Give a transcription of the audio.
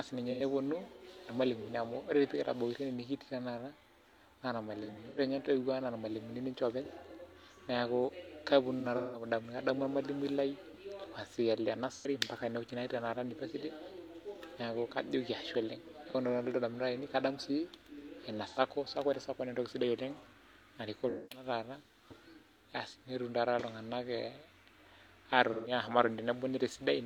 ninye neponu irmalimuni amu ore pekitabautua ene nikitii tanakata, naa irmalimuni. Ore nye intoiwuo ang' na irmalimuni ninche openy, neeku keponu kuna tokiting indamunot. Adamu ormalimui lai kwanzia ole nasari mpaka enewueji natii tanakata University, neeku kajoki ashe oleng. Kake ore entoki nalotu indamunot ainei, kadamu si SACCO, ore Sacco nentoki sidai oleng, narikoo taata, asi netum taata iltung'anak atotoni tenebo esidai